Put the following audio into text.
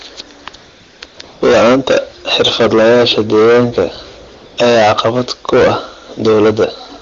La'aanta xirfadlayaasha deegaanka ayaa caqabad ku ah dowladda.